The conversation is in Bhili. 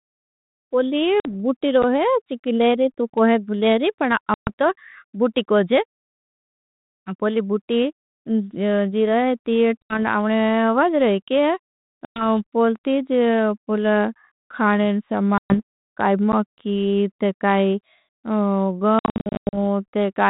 पोली बुटी रोहे चिकी लेरी तू कोहे गुलेरी पणा आमुत बुटी कोजे। पोली बुटी जी रोहे ती थंड आउने आवाज रोहे। के पोलती जी खानें समान काई मकी ते काई। गहुं ते काई